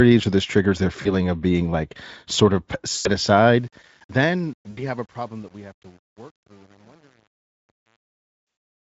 or this triggers their feeling of being like sort of set aside then we have a problem that we have to work through and i'm mm-hmm. wondering if that comes up in your